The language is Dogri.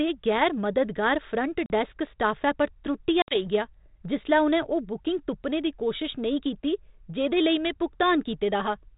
दे गैर मददगार फ्रंट डैस्क स्टाफै पर त्रुट्टियै पेई गेआ जिसलै उ'नें ओह् बुकिंग तुप्पने दी कोई कोशश नेईं कीती जेह्‌दे लेई में भुगतान कीते दा हा।